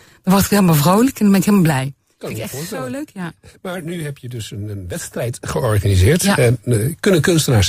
word ik helemaal vrolijk en dan ben ik helemaal blij. Dat is echt zo leuk, ja. Maar nu heb je dus een, een wedstrijd georganiseerd. Ja. Eh, kunnen kunstenaars